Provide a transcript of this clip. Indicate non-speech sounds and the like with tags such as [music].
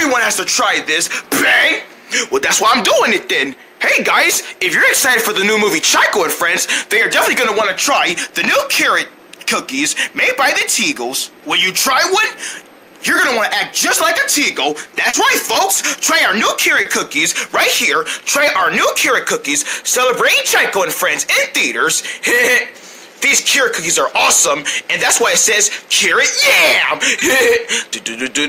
everyone has to try this, bang! Well, that's why I'm doing it then. Hey guys, if you're excited for the new movie Canco and Friends, they are definitely gonna wanna try the new carrot cookies made by the Tegles. Will you try one, you're gonna wanna act just like a Tegle. That's right, folks. Try our new carrot cookies right here. Try our new carrot cookies celebrating Canco and Friends in theaters. [laughs] These cure cookies are awesome, and that's why it says Kira Yam!